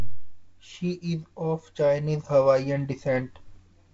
She is of Chinese Hawaiian descent.